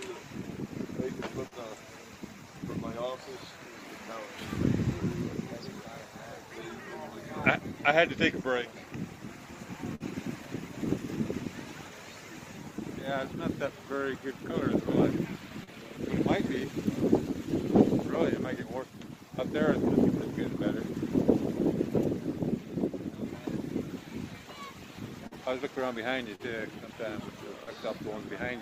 I, I had to take a break. Yeah, it's not that very good color, but it might be. Really, it might get worse. Up there, better. I was look around behind you too, sometimes it reflects off the ones behind